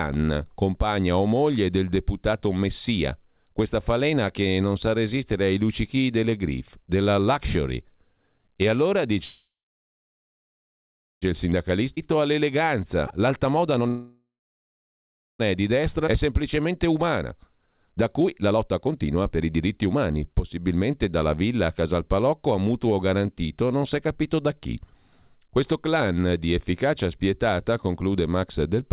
compagna o moglie del deputato Messia, questa falena che non sa resistere ai luccichii delle griff, della luxury. E allora, dice il sindacalista, diritto all'eleganza, l'alta moda non è di destra è semplicemente umana. Da cui la lotta continua per i diritti umani, possibilmente dalla villa a Casalpalocco a mutuo garantito, non si è capito da chi. Questo clan di efficacia spietata, conclude Max del